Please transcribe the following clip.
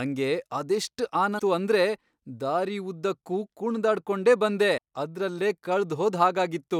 ನಂಗೆ ಅದೆಷ್ಟ್ ಆನಂದ ಅಂದ್ರೆ ದಾರಿಉದ್ದಕ್ಕೂ ಕುಣ್ದಾಡ್ಕೊಂಡೇ ಬಂದೆ.. ಅದ್ರಲ್ಲೇ ಕಳ್ದ್ಹೋದ್ ಹಾಗಾಗಿತ್ತು.